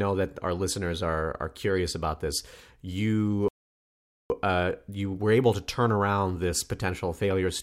know that our listeners are are curious about this. You uh, you were able to turn around this potential failure